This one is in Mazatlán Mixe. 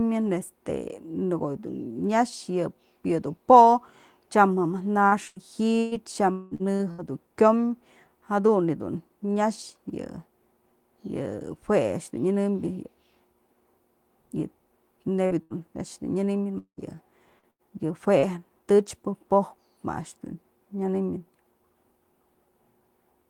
kyomën este në ko'o dun nyax yëdun po'o tyam mëjk je'e nax jyëch, tyam je'e në jedun kyom, jadun yë dun nyax, yë jue a'ax dun nyënëmbyë, yë nebya dun a'ax dun nyënëmyë ma yë jue, tëchpë, pojpë ma a'ax dun nyënëmyën.